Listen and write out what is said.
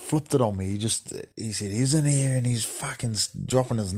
flipped it on me. He just he said he's in here and he's fucking dropping his